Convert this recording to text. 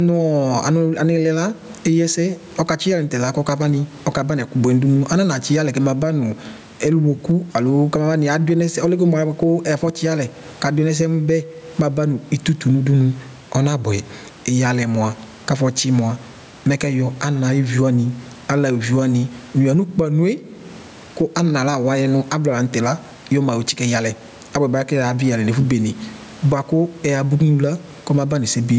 anʋɔ anilɛ la eyɩ ɛsɛ ɔkatsi ɩyalɛ nʋ tɛla kɔkavanɩ ɔkabanʋ ɛkʋ bʋɛ nʋdʋnʋ anatsi ɩyalɛ kɛmabanv ɛlomɔkɔ alo kamarani adʋɛ nɛsɛ ɔlɛ goo mʋ olɛ bʋakʋ ɛyafɔtsi ɩyalɛ kadʋyɛ nɛsɛnʋbɛ mabanʋ ɩfʋfʋ nʋdʋnʋ ɔnabʋɛ ɩyalɛ mʋa kafɔtsi mʋa mɛkɛyɔ ana ayeviwanɩ alayevɩ wanɩ nʋ yamʋ kpanʋe kʋ ana nala awayɛ nʋ avla lanʋ tɛla yɔma yotsikɩyalɛ abʋɛba alɛ kʋ yavi ɩyalɛ nɛfʋbene bʋakʋ ɛyabʋdʋnʋ la kɔbaba nʋ ɛsɛbɩ